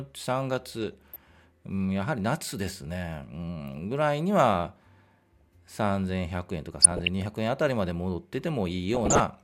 3月、うん、やはり夏ですね、うん、ぐらいには3100円とか3200円あたりまで戻っててもいいような